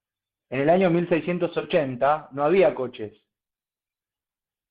En el año mil seiscientos ochenta no había coches.